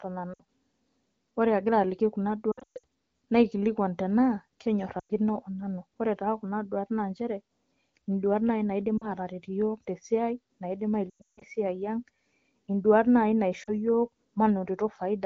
nanu. Wore akira aliki kuna duat, naikilikuan tenaa kenyorrakino onanu. Ore taa kuna duat naa nchere, induat naai naidim ateret iyiok tesiai, naidim ailepunyie esiai ang'. Induat naai naishoo iyiok mainotito faida